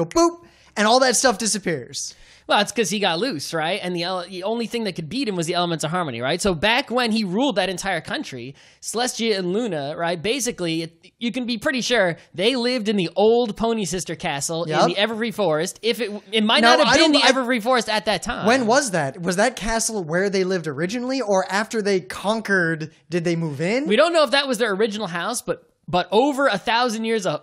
boop and all that stuff disappears. Well, it's because he got loose, right? And the, ele- the, only thing that could beat him was the elements of harmony, right? So back when he ruled that entire country, Celestia and Luna, right? Basically, it, you can be pretty sure they lived in the old Pony Sister Castle yep. in the Everfree Forest. If it, it might now, not have I been the I, Everfree Forest at that time. When was that? Was that castle where they lived originally, or after they conquered? Did they move in? We don't know if that was their original house, but but over a thousand years